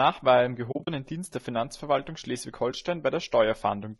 Danach war er im gehobenen Dienst der Finanzverwaltung Schleswig-Holstein bei der Steuerfahndung